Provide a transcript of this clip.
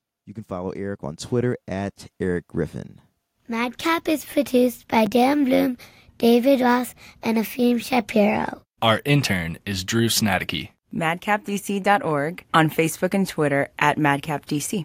You can follow Eric on Twitter at Eric Griffin. Madcap is produced by Dan Bloom, David Ross, and Afim Shapiro. Our intern is Drew Snaticky madcapdc.org, on Facebook and Twitter at madcapdc.